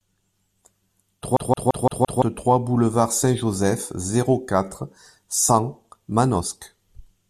trois cinquante-trois boulevard Saint-Joseph, zéro quatre, cent, Manosque